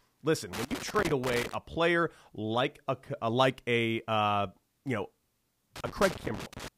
Listen, when you trade away a player like a like a uh, you know a Craig Kimbrel,